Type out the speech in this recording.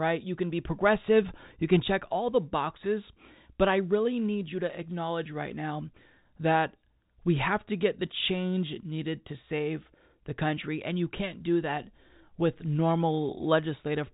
right? You can be progressive, you can check all the boxes, but I really need you to acknowledge right now that we have to get the change needed to save the country, and you can't do that with normal legislative